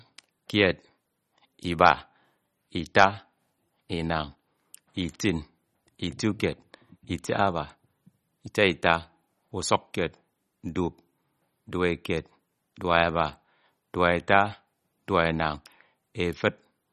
Kied, iba, ita, inañ, itin, unikied, eiaba, itiaita, uswakied, dup, dupekied, dupeba, dupeta, dup enañ, efid,